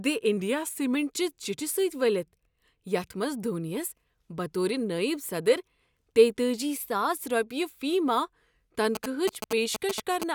دی India cement چہِ چٹھہِ سۭتۍ ولِتھ یتھ منز دھونی یَس بطور نائب صدر تیتأجی ساس روپیہِ فی ماہ تنخواہٕچ پیشکش کرنہٕ